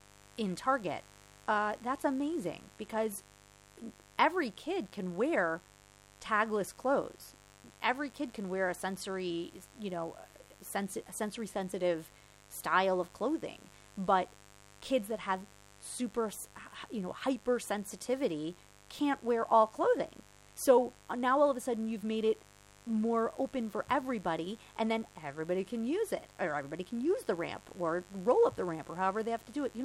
in Target. Uh, that's amazing because every kid can wear tagless clothes every kid can wear a sensory, you know, sens sensory sensitive style of clothing, but kids that have super, you know, hypersensitivity can't wear all clothing. So now all of a sudden you've made it more open for everybody and then everybody can use it or everybody can use the ramp or roll up the ramp or however they have to do it you